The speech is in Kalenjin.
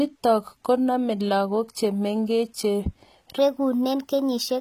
nitok konamee lakook chemengech cherekunee kenyishek